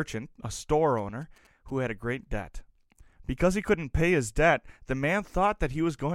merchant, a store owner, who had a great debt. Because he couldn't pay his debt, the man thought that he was going